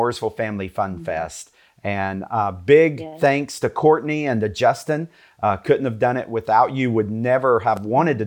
Morrisville Family Fun mm-hmm. Fest. And uh, big yeah. thanks to Courtney and to Justin. Uh, couldn't have done it without you, would never have wanted to